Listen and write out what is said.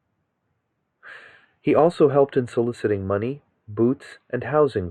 He also helped in soliciting money, boots and housing